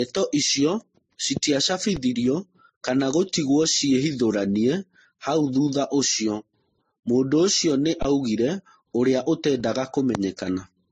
Ndeto icio citiacabithirĩo kana gũtigwo cihĩthũranie hau thutha ũcio". Mũndũũcio nĩ augire ũrĩa ũtendaga kũmenyekana.